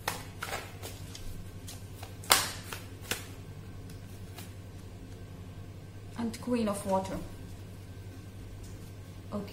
queen of water